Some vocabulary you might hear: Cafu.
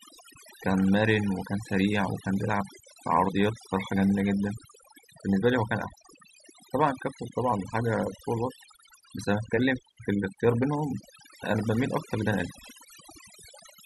كان مرن وكان سريع وكان بيلعب عرضيات الصراحه جميله جدا فبالنسبه لي هو كان احسن طبعا كافو طبعا حاجه فوق الوصف بس انا بتكلم في الاختيار بينهم انا بميل اكتر لداني الفيش